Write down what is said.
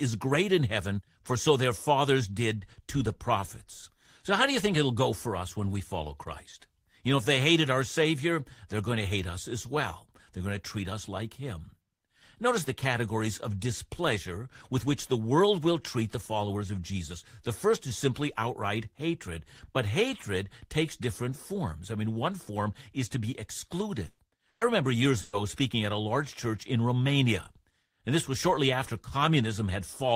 is great in heaven, for so their fathers did to the prophets. So, how do you think it'll go for us when we follow Christ? You know, if they hated our Savior, they're going to hate us as well. They're going to treat us like Him. Notice the categories of displeasure with which the world will treat the followers of Jesus. The first is simply outright hatred, but hatred takes different forms. I mean, one form is to be excluded. I remember years ago speaking at a large church in Romania. And this was shortly after communism had